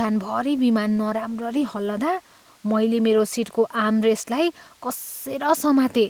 उडानभरि विमान नराम्ररी हल्लँदा मैले मेरो सिटको आर्मरेस्टलाई कसेर समातेँ